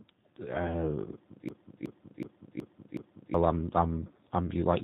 uh, yeah, I'm I'm I'm like